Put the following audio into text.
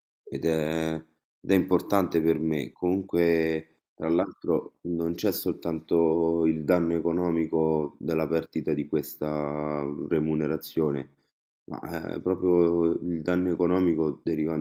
ed è, ed è importante per me. Comunque, tra l'altro, non c'è soltanto il danno economico della perdita di questa remunerazione, ma eh, proprio il danno economico derivante